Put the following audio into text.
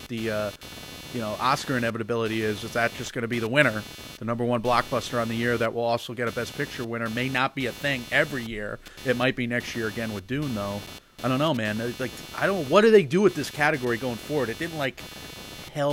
the uh, you know Oscar inevitability is? Is that just going to be the winner? the number one blockbuster on the year that will also get a Best Picture winner. May not be a thing every year. It might be next year again with Dune, though. I don't know, man. Like, I don't. What do they do with this category going forward? It didn't like help